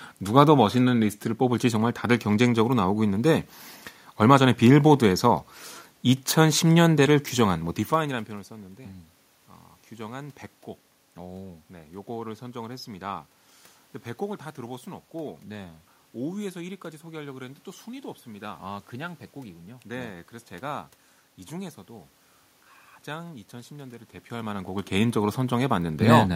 누가 더 멋있는 리스트를 뽑을지 정말 다들 경쟁적으로 나오고 있는데 얼마 전에 빌보드에서 2010년대를 규정한 뭐 디파인이라는 표현을 썼는데 음. 어, 규정한 100곡 오. 네, 요거를 선정을 했습니다. 근데 100곡을 다 들어볼 수는 없고 네. 5위에서 1위까지 소개하려고 그랬는데 또 순위도 없습니다. 아, 그냥 100곡이군요. 네, 네. 그래서 제가 이 중에서도 가장 2010년대를 대표할 만한 곡을 개인적으로 선정해 봤는데요. 네,